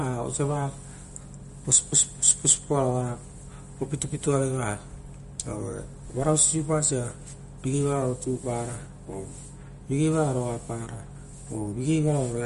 va osia siposipoaro ova va pitupitu aro iava va aue varao sipu pasia vigei vararo tupara vigei vararo oapara oo vigei vararo